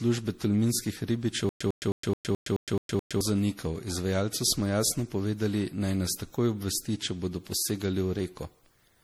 službe tolminskih ribičev zanikal: 'Izvajalcu smo jasno povedali, naj nas takoj obvesti, če bodo posegali v reko.